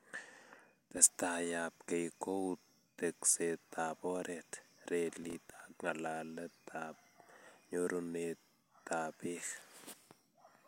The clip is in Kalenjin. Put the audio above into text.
Testai ab kei kou tekset ab oret, relit ak ngalalet ak nyorunet ab peek